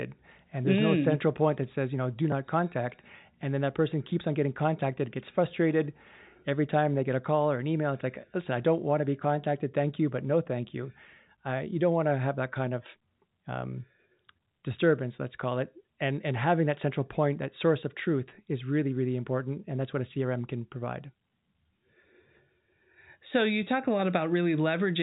and there's mm. no central point that says you know do not contact and then that person keeps on getting contacted gets frustrated every time they get a call or an email, it's like, listen, I don't want to be contacted. Thank you, but no thank you. Uh, you don't want to have that kind of um, disturbance, let's call it. And, and having that central point, that source of truth is really, really important. And that's what a CRM can provide. So, you talk a lot about really leveraging